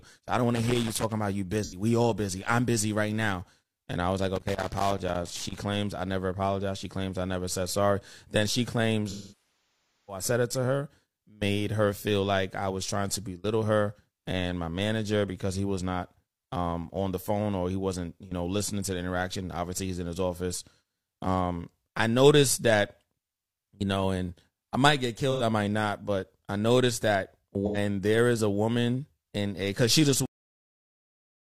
I don't want to hear you talking about you busy. We all busy. I'm busy right now. And I was like, okay, I apologize. She claims I never apologized. She claims I never said sorry. Then she claims said it to her, made her feel like I was trying to belittle her and my manager because he was not um, on the phone or he wasn't, you know, listening to the interaction. Obviously, he's in his office. Um, I noticed that, you know, and I might get killed, I might not, but I noticed that when there is a woman in a, because she's a